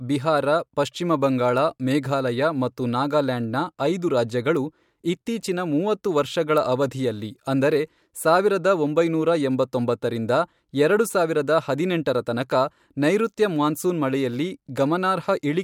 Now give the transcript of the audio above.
ಬಿಹಾರ, ಪಶ್ಚಿಮ ಬಂಗಾಳ, ಮೇಘಾಲಯ ಮತ್ತು ನಾಗಾಲ್ಯಾಂಡ್ನ ಐದು ರಾಜ್ಯಗಳು ಇತ್ತೀಚಿನ ಮೂವತ್ತು ವರ್ಷಗಳ ಅವಧಿಯಲ್ಲಿ ಅಂದರೆ ಸಾವಿರದ ಒಂಬೈನೂರ ಎಂಬತ್ತೊಂಬರಿಂದ ರಿಂದ ಎರಡು ಸಾವಿರದ ಹದಿನೆಂಟರ ತನಕ, ನೈಋತ್ಯ ಮಾನ್ಸೂನ್ ಮಳೆಯಲ್ಲಿಗಮನಾರ್ಹ ಇಳಿಕೆ